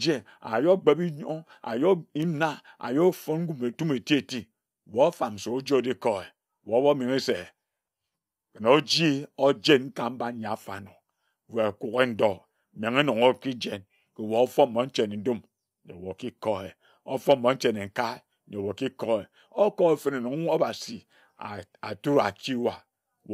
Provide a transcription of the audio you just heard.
eje. Ayi ogbe bi yong, ayi oyim na, ayi ofon ngum etom eti-eh-ti, we ofam se oji oji ko ehe. We omenghe se oji ojen ka mba ayi afor anor, we kukhe ndor, menghe nong oki jen, we ofon monche ne-dum yor oki ko yeh, ofon monche nenkae yor oki ko yeh. O ko eh fen-ne nong Obasi atore aki wa, we